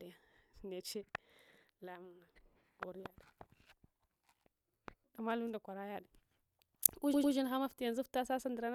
neche lanncin koriya damalanda kor yada ushinhana yoizu vita sasa ndrma